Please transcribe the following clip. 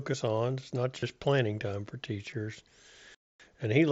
on. It's not just planning time for teachers. And he loves